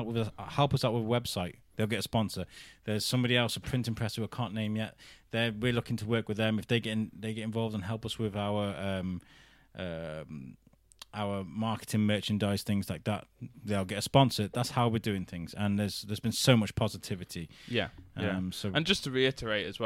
help with us, help us out with a website. They'll get a sponsor. There's somebody else, a printing press who I can't name yet. They're, we're looking to work with them. If they get in, they get involved and help us with our um, um, our marketing, merchandise, things like that. They'll get a sponsor. That's how we're doing things. And there's there's been so much positivity. Yeah, um, yeah. So and just to reiterate as